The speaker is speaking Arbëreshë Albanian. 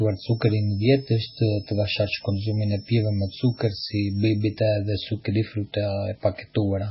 zukerin në dietë është të vasharsh konsumimin e pijeve me zuker, si bibite dhe succhi di frutta e paketuara.